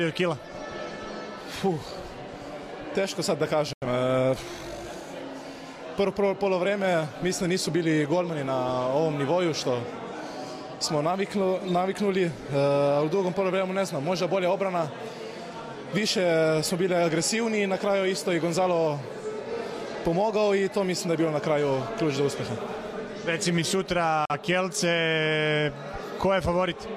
od Kila? Fuh, teško sad da kažem. E, prvo, prvo polo vreme, mislim nisu bili golmani na ovom nivoju što smo naviknuli, e, u drugom polo ne znam, možda bolja obrana, više eh, smo bili agresivni i na kraju isto i Gonzalo pomogao i to mislim da je bilo na kraju ključ do uspjeha. Reci mi sutra Kjelce, ko je favorit?